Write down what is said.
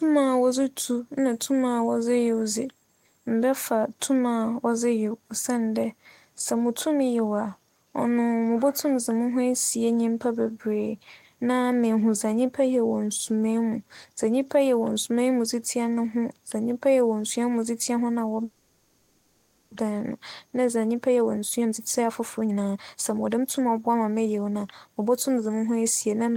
Tum a wͻdze tu na tum a wͻdze yew dze, mebɛfa tum a wͻdze yew osiandɛ sɛ mutum yew a, ͻno mobotum dze moho esie nyimpa beberee na meehu dza nyimpa yɛ no wͻ nsumae mu, dza nyimpa yɛ no wͻ nsumae mu dze tsia no ho, dza nyimpa yɛ no wͻ nsumae dze tsia hͻn a wͻbɛn no nna dza nyimpa yɛ no nsumae mu dze tsia afofor nyinara. Sɛ mowͻ dɛm tum a ͻboa ma me yew a, mobotum dze moho esie na